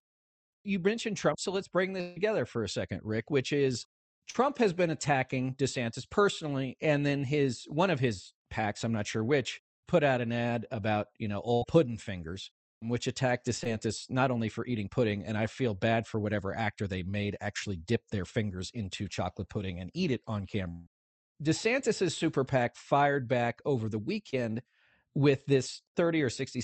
you mentioned Trump, so let's bring this together for a second, Rick, which is Trump has been attacking DeSantis personally, and then his one of his PACs, I'm not sure which, put out an ad about, you know, old pudding fingers, which attacked DeSantis not only for eating pudding, and I feel bad for whatever actor they made actually dip their fingers into chocolate pudding and eat it on camera. DeSantis's super PAC fired back over the weekend with this 30 or 60